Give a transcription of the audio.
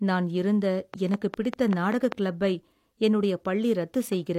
நான் இருந்த, எனக்குப் பிடித்த நாடக கிளப்பை என்னுடைய பள்ளி ரத்து செய்கிறது